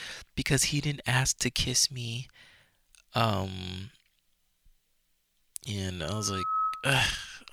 because he didn't ask to kiss me um and I was like